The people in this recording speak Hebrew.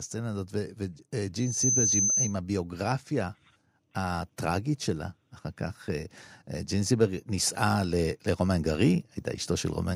הסצנה הזאת, וג'ין אה, סיבג' עם, עם הביוגרפיה הטראגית שלה, אחר כך ג'ין סיבג' נישאה לרומן גרי, הייתה אשתו של רומן